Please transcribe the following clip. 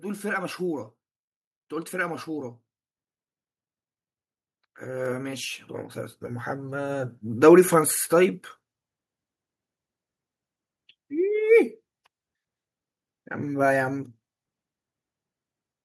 بتقول فرقة مشهورة انت قلت فرقة مشهورة آه ماشي اللهم صل على سيدنا محمد دوري فرنسي طيب إيه. يا عم بقى يا عم